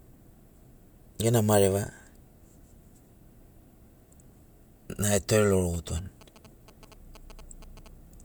gena mareva na etore lologotoani